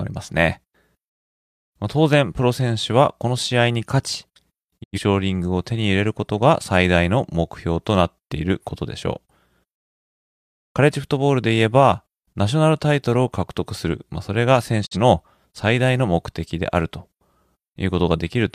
れますね。まあ、当然、プロ選手はこの試合に勝ち、勝リングを手に入れることが最大の目標となっていることでしょう。カレッジフットボールで言えば、ナショナルタイトルを獲得する、まあ、それが選手の最大の目的であるということができると